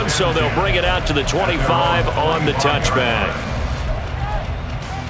so they'll bring it out to the 25 on the touchback.